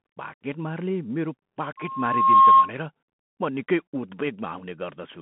Packet मारले मेरो pocket मारिदिन्छ भनेर म निकै उद्वेगमा आउने गर्दछु।